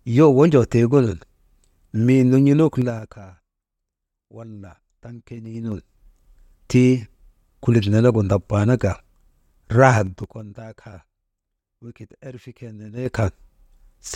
yoo wojoo tiigunun mii non̰onok laakaa wala taŋ kenii nun, tii kulik nenegu ndabaanaka raahak dukon ndaakaa, wekit erfikee nenee kan